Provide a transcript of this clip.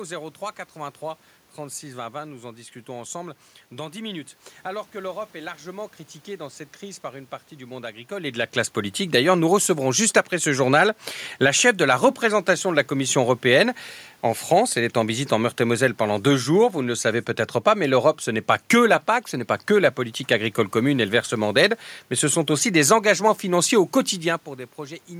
03 80 23, 36 20 20. Nous en discutons ensemble dans 10 minutes. Alors que l'Europe est largement critiquée dans cette crise par une partie du monde agricole et de la classe politique, d'ailleurs, nous recevrons juste après ce journal la chef de la représentation de la Commission européenne en France. Elle est en visite en Meurthe-et-Moselle pendant deux jours. Vous ne le savez peut-être pas, mais l'Europe, ce n'est pas que la PAC, ce n'est pas que la politique agricole commune et le versement d'aide, mais ce sont aussi des engagements financiers au quotidien pour des projets